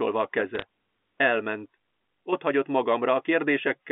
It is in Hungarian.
a keze. Elment. Ott hagyott magamra a kérdésekkel